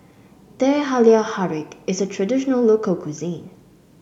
Teh Halia Tarik is a traditional local cuisine